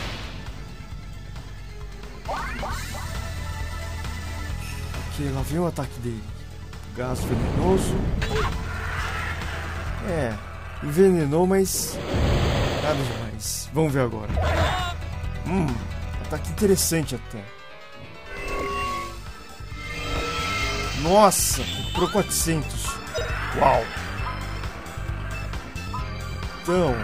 Ok, lá vem o ataque dele. Gás venenoso. É, envenenou, mas nada demais. Vamos ver agora. Hum, ataque interessante até. Nossa, comprou 400. Uau